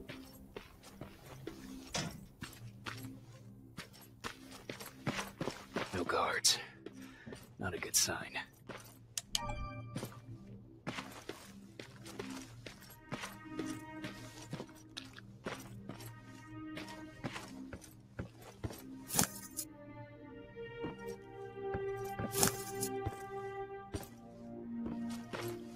guards. Not a good sign.